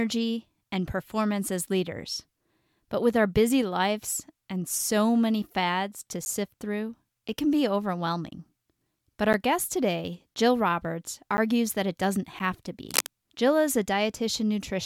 energy and performance as leaders. But with our busy lives and so many fads to sift through, it can be overwhelming. But our guest today, Jill Roberts, argues that it doesn't have to be. Jill is a dietitian